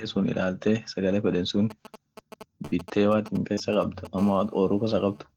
sun ilaalte sagale feden sun bite malat pesa kabd au malat sagale ooru kasa kabd